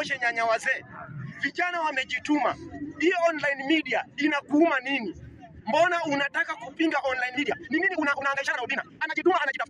nyanya wazee. Vijana wamejituma. Hii online media inakuuma nini? Mbona unataka kupinga online media? Ni nini una, unaangaishana na Obina? anajituma, anajitafutia,